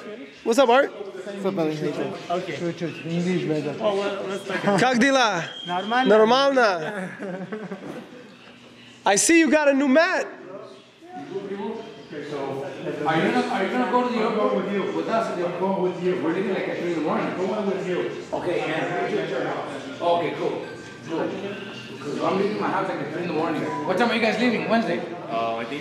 What's up, Art? Супер English. Okay. Чуть-чуть. English better. Oh, well, let's Как дела? Нормально. Нормально. I see you got a new mat. Okay, so are you gonna are you gonna go to the yoga? with you. With us, I'm going with you. We're leaving like at three in the morning. on with you. Okay, and okay, cool, cool. So I'm leaving my house like at three in the morning. What time are you guys leaving? Wednesday. Uh, I think